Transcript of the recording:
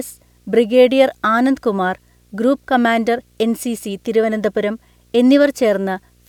brigadier Anand Kumar group commander NCC Thiruvananthapuram എന്നിവർ ചേർന്ന്